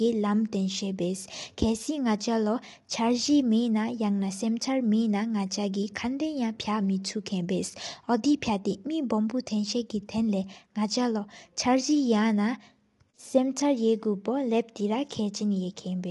ལམ་ཐེན་ས་བེད་ཁ་སི་ནག་ཆ་ལོ་ཆར་ཟེ་མེ་ན། ཡང་ན་སེམས་ཆར་མེ་ན་ནག་ཆ་གི། ཁན་ད་ཡང་ཕ་མེ་ཆུ་ཁེན་བེ། ཨོ་དེ་ཕ་ཐེ་གི་མེ་བང་པོ་ཐེན་ས་གི་ཐེན་ལག། ནག་ཆ་ལོ་ཆར་ཟེ་ཡང་ན་སེམས་ཆར། ཧེ་གོ་པོ་ལབ་ཐེ་ཁེན་ཆེན་ཡེ་པོ་བེ།